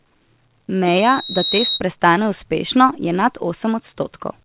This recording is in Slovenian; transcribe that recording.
Meja, da test prestane uspešno, je nad osem odstotkov.